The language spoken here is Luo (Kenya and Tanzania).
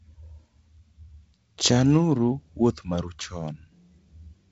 Chanuru wuoth maru chon.